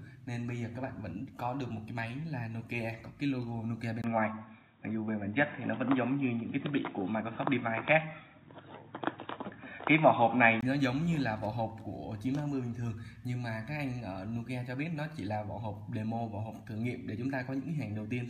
nên bây giờ các bạn vẫn có được một cái máy là Nokia có cái logo Nokia bên ngoài mặc dù về bản chất thì nó vẫn giống như những cái thiết bị của Microsoft device khác cái vỏ hộp này nó giống như là vỏ hộp của 930 bình thường nhưng mà các anh ở Nokia cho biết nó chỉ là vỏ hộp demo vỏ hộp thử nghiệm để chúng ta có những hàng đầu tiên